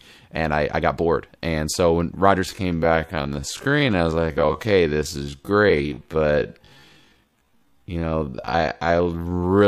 and I, I got bored. And so when Rogers came back on the screen, I was like, okay, this is great, but you know, I, I really